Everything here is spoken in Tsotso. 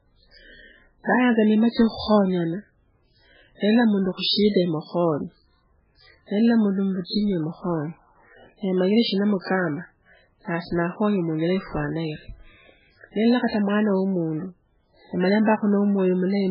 ndayanza emima tsio khukhanyana nelaa mundu khushida emukhonye nalala mundu khubutinyu emukhonye nelola shina mukamba nasi naakhonye munzila ifwanana iri nelola kata umwana uso umundu emala embakho na omwoyo mulahi